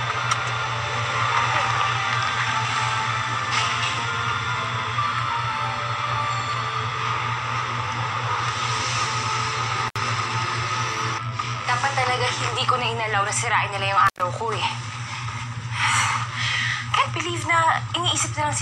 Dapat talaga hindi ko na inalaw na sirain nila yung araw ko eh. Can't believe na iniisip na lang